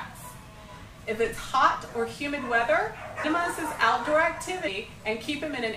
If it's hot or humid weather, minimize his outdoor activity and keep him in an